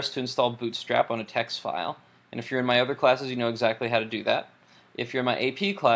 us to install Bootstrap on a text file. And if you're in my other classes, you know exactly how to do that. If you're in my AP